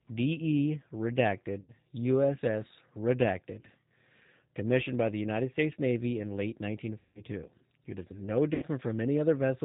DE redacted, USS redacted, commissioned by the United States Navy in late 1942. It is no different from any other vessel